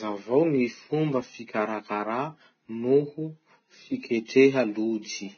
Hazavao ny fomba fikarakarà noho fiketreha lojy.